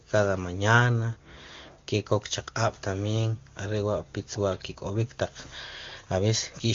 cada mañana ke' ko'k chaq'ab' tambien are' wa' pitz ki' k'ob'ik taq a veces ki'